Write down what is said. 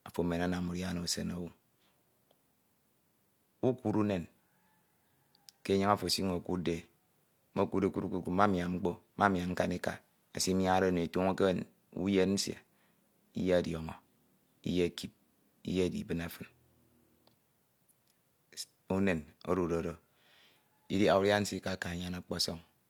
ofo emen anam udia ono esen owu ukud umen ke enyin afo esinyuñ okudde e mokude kukukuruku me amia mkpo me amia nkanika esimiade ono e toño k'uyen nsie iyediọñọ iyekip iyedi ibine fin, une odudd do idiaha udia nsie ikaka anyam ọkpọsọñ